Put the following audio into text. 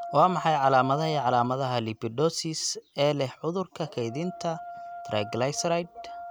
Waa maxay calaamadaha iyo calaamadaha Lipidosis ee leh cudurka kaydinta triglyceride?